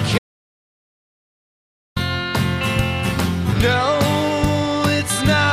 know